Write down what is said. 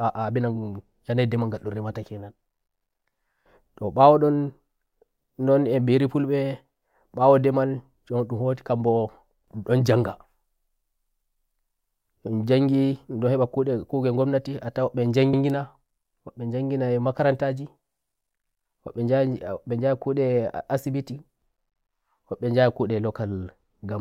abinan yanayi ndemal ngal ndum remata kenanto mbawo ndonnon a biri fulbembawo denma wodi kadin mbondun ndon njangandun njangi ndun nden he mba "kugel kugel" ngomnatiatawai wobbe e njanginawobbe njanginai makarantawobbe "njahai wobbe njahai" kude asibiti wobbe njahai kude local